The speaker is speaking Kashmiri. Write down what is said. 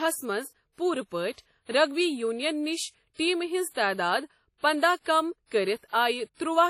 منٛز پوٗرٕ پٲٹھۍ رگبی یونین نِش، ٹیمہِ ہٕنٛز تعداد پنداہ کم کٔرتھ آیہِ ترٛواہ